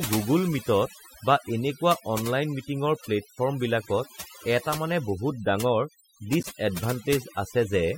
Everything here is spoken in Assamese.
গুগ'ল মিটত বা এনেকুৱা অনলাইন মিটিঙৰ প্লেটফৰ্মবিলাকত এটা মানে বহুত ডাঙৰ ডিজএডভান্টেজ আছে যে